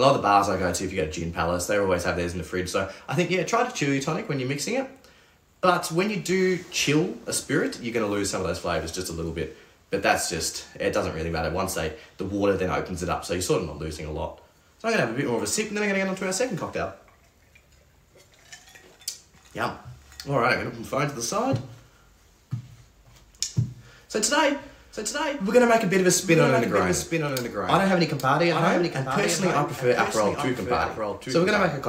lot of the bars I go to, if you go to Gin Palace, they always have theirs in the fridge. So I think, yeah, try to chill your tonic when you're mixing it. But when you do chill a spirit, you're going to lose some of those flavours just a little bit. But that's just, it doesn't really matter. Once they, the water then opens it up, so you're sort of not losing a lot. So I'm going to have a bit more of a sip, and then I'm going to get on to our second cocktail. Yum. All right, I'm going to put my phone to the side. So today, we're gonna make a bit of a spin on a Negroni. I don't have any Campari at home, and personally I prefer Aperol to Campari. So we're gonna make a